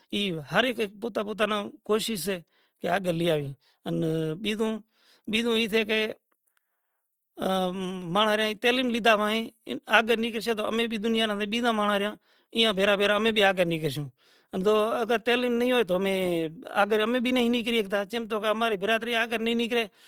ای ھر اک پوتا پوتا نا کوشش ھے کہ آگے لئی آوی۔ انا بیجوں بیجوں ای سے کہ ام ماڑاں رہئا تعلیم لی دھا وہیں۔ آگڑ نہیں کرشے تو امے بھی دنیا نے جا بیجا ماڑاں رہیا۔ ایاں بھیرا بھیرا امے بھی آگڑ نہیں کرشوں ۔ ان دو اگر تعلیم نہیں ھوئے تو آگڑ ہمیں بھی نکلی نہیں ھکتا۔ کہ چم توں کہ ہمیں ہماری برادری آگڑ نہیں نکلے